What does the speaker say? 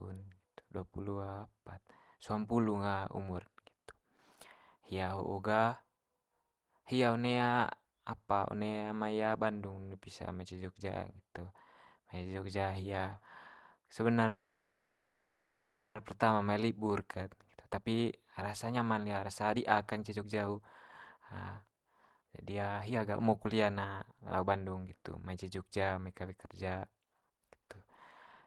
itu duapulu suampulu umur nggitu. Hia ho'o ga hia one apa one mai bandung one pisa mai ce jogja. Mai ce jogja hia sebenar pertama mai libur ket tapi rasa nyaman liha rasa di'a kaeng ce jogja ho. Jadi hia ga emo kulia'n lau bandung nggitu mai ce jogja mai kawe kerja.